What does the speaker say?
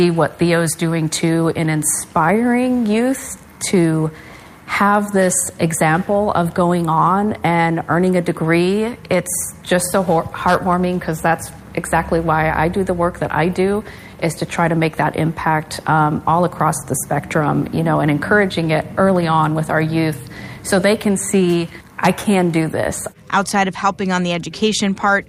what Theo is doing too in inspiring youth to have this example of going on and earning a degree, it's just so heartwarming because that's exactly why I do the work that I do is to try to make that impact um, all across the spectrum, you know, and encouraging it early on with our youth so they can see I can do this. Outside of helping on the education part,